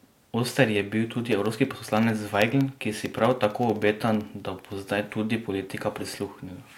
Oster je bil tudi evropski poslanec Vajgl, ki si prav tako obeta, da bo zdaj tudi politika prisluhnila.